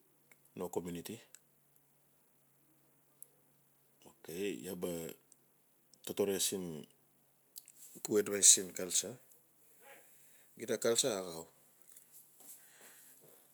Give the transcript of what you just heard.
no komiuniti, ok iaa ba totore siin pu advais siin culture xida culture a axau.